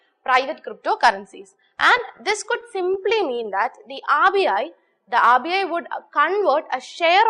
private cryptocurrencies. And this could simply mean that the RBI the RBI would convert a share